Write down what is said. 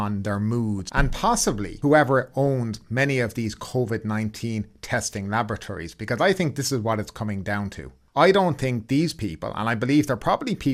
on their moods and possibly whoever owns many of these COVID 19 testing laboratories, because I think this is what it's coming down to. I don't think these people, and I believe they're probably people